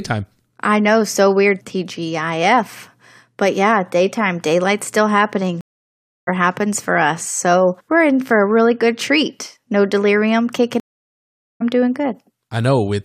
daytime. I know, so weird, TGIF. But yeah, daytime, daylight's still happening. happens for us. So we're in for a really good treat. No delirium kicking I'm doing good. I know